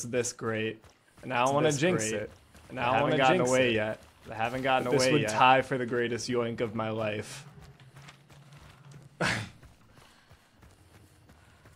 this great, and I don't want to jinx it. I haven't gotten away yet. But this would tie for the greatest yoink of my life.